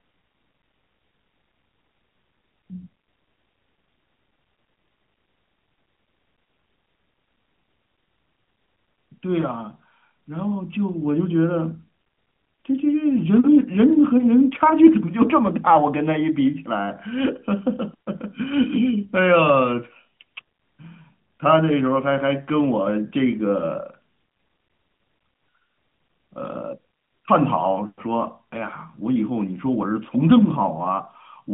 对呀，然后就我就觉得这这这人人和人差距怎么就这么大？我跟他一比起来，哎呀，他那时候还还跟我这个。探讨说，哎呀，我以后你说我是从政好啊，